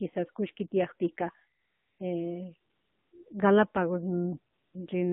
kishaska kushki tiyakpika Galapagosmun rina